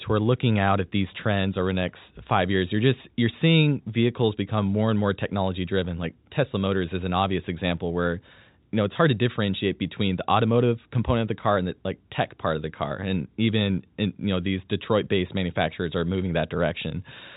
who are looking out at these trends over the next five years. You're just you're seeing vehicles become more and more technology driven. Like Tesla Motors is an obvious example where you know it's hard to differentiate between the automotive component of the car and the like tech part of the car. And even in, you know these Detroit based manufacturers are moving that direction.